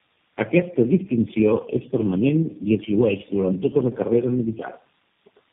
Aquesta distinció és permanent i es llueix durant tota la carrera militar.